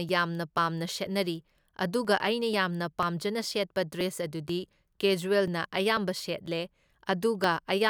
ꯌꯥꯝꯅ ꯄꯥꯝꯅ ꯁꯦꯠꯅꯔꯤ, ꯑꯗꯨꯒ ꯑꯩꯅ ꯌꯥꯝꯅ ꯄꯥꯝꯖꯅ ꯁꯦꯠꯄ ꯗ꯭ꯔꯦꯁ ꯑꯗꯨꯗꯤ ꯀꯦꯖ꯭ꯋꯦꯜꯅ ꯑꯌꯥꯝꯕ ꯁꯦꯠꯂꯦ ꯑꯗꯨꯒ ꯑꯌꯥꯝꯕ